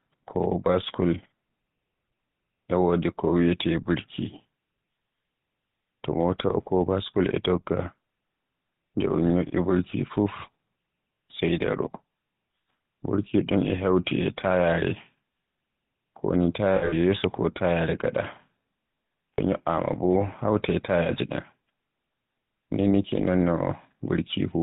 ko baskul e wodi ko wiyeete burki, to motaawa ko baskul e dogga, nde un ñyoi burki fuf sai daro. burki sun e hawti e tayaare, ko mi tayaare yeso ko tayaare gada. un ñyo'i bo hawtai tayaje den niniike non no burki dun